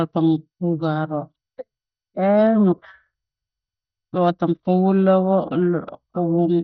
kalapang ku ga aro e nu atang kuvul